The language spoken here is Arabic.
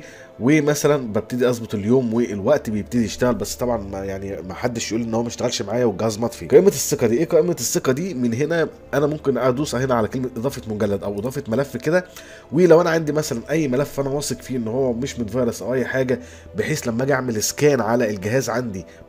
ومثلا ببتدي ابتدي اظبط اليوم والوقت بيبتدي يشتغل بس طبعا ما يعني ما حدش يقول ان هو ما اشتغلش معايا والجهاز مطفي قائمه الثقه دي ايه قائمه الثقه دي من هنا انا ممكن ادوس هنا على كلمه اضافه مجلد او اضافه ملف كده ولو انا عندي مثلا اي ملف انا واثق فيه ان هو مش متفيرس او اي حاجه بحيث لما اجي اعمل سكان على الجهاز عندي